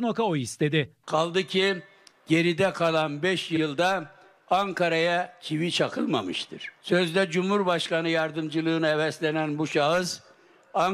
oy istedi. Kaldı ki geride kalan 5 yılda Ankara'ya çivi çakılmamıştır. Sözde Cumhurbaşkanı yardımcılığına heveslenen bu şahıs